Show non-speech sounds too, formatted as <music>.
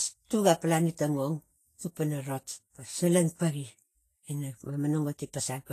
tuk apalavani tang ong <unintelligible> salan paxin ina mamana ngot gi pasal